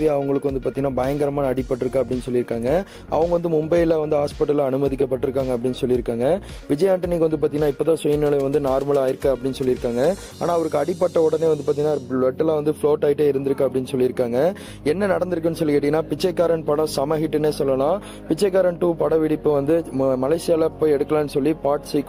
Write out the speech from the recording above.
அவங்களுக்கு வந்து பார்த்தீங்கன்னா பயங்கரமான அடிபட்டிருக்கு அப்படின்னு சொல்லியிருக்காங்க அவங்க வந்து மும்பையில் வந்து ஹாஸ்பிட்டலில் அனுமதிக்கப்பட்டிருக்காங்க அப்படின்னு சொல்லியிருக்காங்க விஜய் ஆண்டனிக்கு வந்து பார்த்தீங்கன்னா இப்போ தான் சுயநிலை வந்து நார்மலாக ஆயிருக்கு அப்படின்னு சொல்லியிருக்காங்க ஆனால் அவருக்கு அடிப்பட்ட உடனே வந்து பார்த்தீங்கன்னா பிளட்டெல்லாம் வந்து ஃப்ளோட் ஆகிட்டே இருந்திருக்கு அப்படின்னு சொல்லியிருக்காங்க என்ன நடந்திருக்குன்னு சொல்லி கேட்டிங்கன்னா பிச்சைக்காரன் படம் சம ஹிட்னே சொல்லலாம் பிச்சைக்காரன் டூ பட வெடிப்பு வந்து மலேசியாவில் போய் எடுக்கலாம்னு சொல்லி பாட்